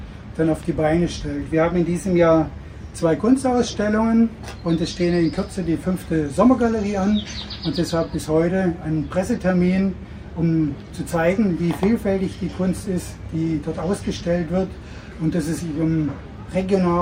dann auf die Beine stellt. Wir haben in diesem Jahr zwei Kunstausstellungen und es stehen in Kürze die fünfte Sommergalerie an und deshalb bis heute ein Pressetermin um zu zeigen, wie vielfältig die Kunst ist, die dort ausgestellt wird und dass es sich um regionale